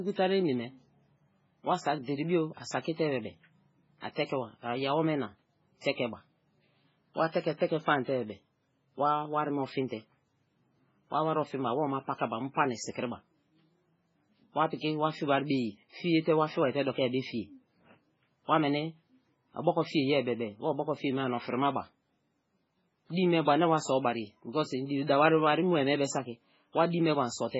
tari ene me na sak, dede bio a saki bebe a teke be, ai-awome na teke ba, wa te ke teke faan te bebe, wa wari me ofonte, wa wari ofon ba, awoma paba mu pani sikriba, wa piki wa fie ba ba-e fie. te wa fie ba te dokia be fie, wa meni oboko fie ye be be, wa oboko fie me ani ofiri ma ba, din me bu ani wa sor barie because i diri dawo wari mu mie be saki wa din be bu an sorte